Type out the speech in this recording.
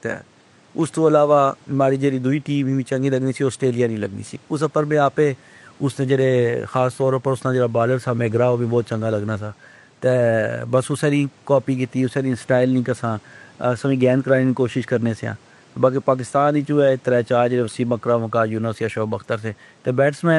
تہ ۔استو علاوہ ماڑی جیڑی دؤئی ٹیم می چنگی لگنی سی او آسٹریلیا نی لگنی سی ،اس اپر میں آپے اسنے جیڑے خاص طور اپر اسنا جیڑا بالر میگرا او می بؤ چنگا لگنا سا ،تہ بس اسہ نی کاپی کیتی اسہ نی سٹائل نی اسا اسا گیند کرانے نی کوشش کرنے سیا ،بلکے پاکستان اچ اوئے ترہ چار وسیم اکرم ،وقار یونس یا شہیب اختر سے تہ بیٹسمین